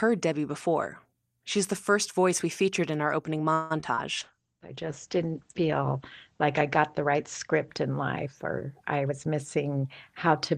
heard Debbie before. She's the first voice we featured in our opening montage. I just didn't feel like I got the right script in life or I was missing how to